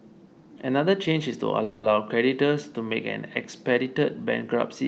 another change is to allow creditors to make an expedited bankruptcy